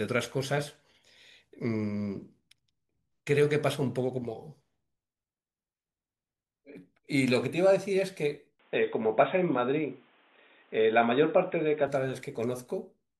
otras cosas mm, creo que pasa un poco como... Y lo que te iba a decir es que, eh, como pasa en Madrid, Eh, la mayor parte de catalanes que conozco,